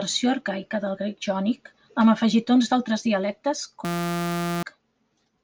versió arcaica del grec jònic, amb afegitons d'altres dialectes, l'eòlic.